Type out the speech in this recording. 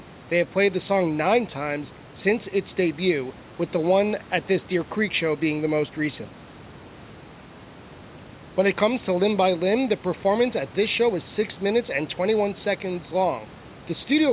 they have played the song nine times since its debut, with the one at this Deer Creek show being the most recent. When it comes to limb by limb, the performance at this show is 6 minutes and 21 seconds long. The studio